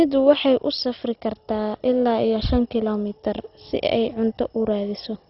waxay u safri kartaa ilaa shan kiilomitir si ay cunto u raadiso.